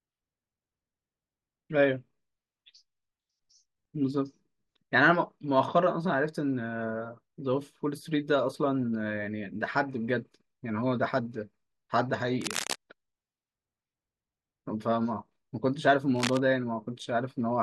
ايوه بالظبط يعني انا م- مؤخرا اصلا عرفت ان ذا وولف فول ستريت ده اصلا آه، يعني ده حد بجد يعني هو ده حد حد حقيقي فما ما كنتش عارف الموضوع ده يعني ما كنتش عارف ان هو